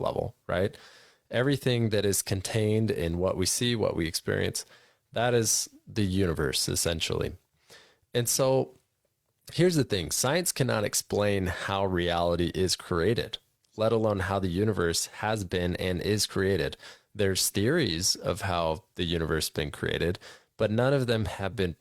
level, right? Everything that is contained in what we see, what we experience, that is the universe essentially. And so Here's the thing science cannot explain how reality is created, let alone how the universe has been and is created. There's theories of how the universe been created, but none of them have been